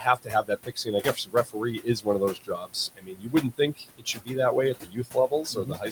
have to have that thick skin. I guess the referee is one of those jobs. I mean, you wouldn't think it should be that way at the youth levels or mm-hmm. the high school